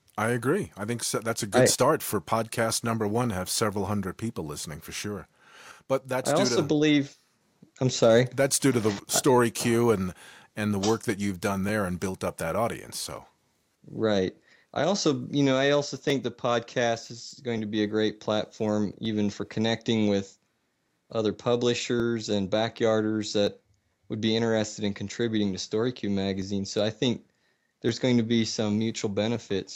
I agree. I think so. that's a good I, start for podcast number one. Have several hundred people listening for sure, but that's I due also to, believe. I'm sorry. That's due to the Story Q and and the work that you've done there and built up that audience. So, right. I also, you know, I also think the podcast is going to be a great platform even for connecting with other publishers and backyarders that would be interested in contributing to StoryQ magazine. So I think there's going to be some mutual benefits